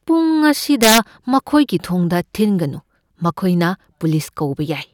ꯄꯨꯡ ꯑꯁꯤꯗ ꯃꯈꯣꯏꯒꯤ ꯊꯣꯡꯗ ꯊꯤꯟꯒꯅꯨ꯫ ꯃꯈꯣꯏꯅ ꯄꯨꯂꯤꯁ ꯀꯧꯕ ꯌꯥꯏ꯫